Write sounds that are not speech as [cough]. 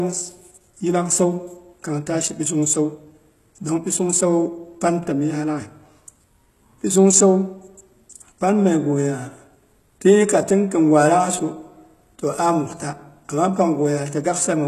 yilang san, kangta shi bɨsung san, dong ɓisung sanwu, pan temyɨɨya laghai [hesitation] ɓisung san pang mye guya tin ika tin kɨn walanghasu, toh ahmukta. Ama panguya ti gak samewu,